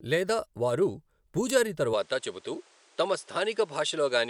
లేదా వారు పూజారి తరువాత చెబుతూ తమ స్థానిక భాషలో గానీ